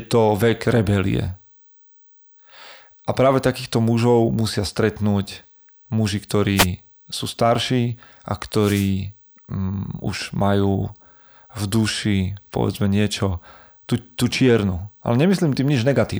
to vek rebelie. A práve takýchto mužov musia stretnúť muži, ktorí sú starší a ktorí um, už majú v duši, povedzme niečo, tú, tú čiernu. Ale nemyslím tým nič negatívne,